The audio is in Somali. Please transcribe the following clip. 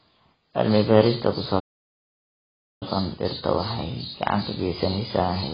Cilmi-baarista ku saabsan dhirta waxay gacan ka geysaneysaa